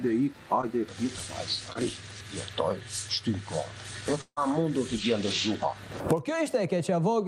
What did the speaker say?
i, hajde, i, të fa, i, të rritë. Jertoj, kohë, e mundu të gjendë shuha. Por kjo ishte e keqja vogël